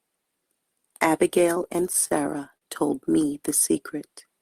Abigail and Sara told me the secret.